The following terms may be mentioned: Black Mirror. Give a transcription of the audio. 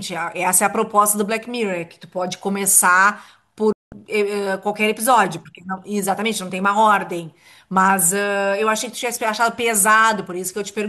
a- Essa é a proposta do Black Mirror, é que tu pode começar por eh, eh, qualquer episódio, porque não- exatamente, não tem uma ordem. Mas ah, eu achei que tu tivesse achado pesado, por isso que eu te